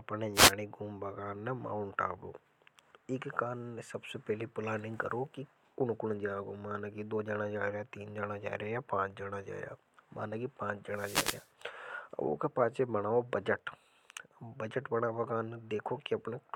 अपने जानी गुंबा काने ने माउंटआबू। इकान ने सबसे पहली प्लानिंग करो कि कुन कुन जाऊं माना कि दो जना जा रिया या पांच जारिया माना कि। पांच जा रहा है वह का पाचे बनाओ बजट बजट बढ़ा गणदी देखो कि अपने